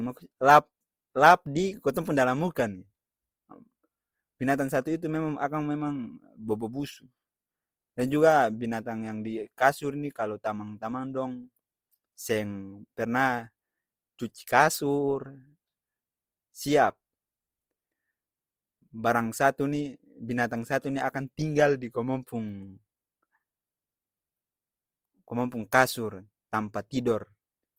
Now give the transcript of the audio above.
maksud- lap, lap di kotong pung dalam muka ni. Binatang satu itu memang akang memang bobo busu. Dan juga binatang yang di kasur ni kalo tamang-tamang dong seng pernah cuci kasur, siap barang satu ni, binatang satu ni tinggal di komong pung, komomg pung kasur, tampa tidor.